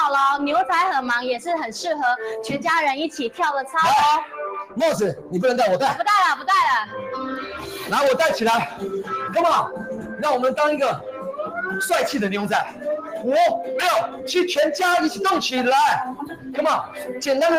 了，牛仔很忙也是很适合全家人一起跳的操哦。帽子你不能戴，我戴。我不戴了，不戴了。来，我戴起来，哥们，让我们当一个帅气的牛仔。五六七，全家一起动起来，Come on！简单的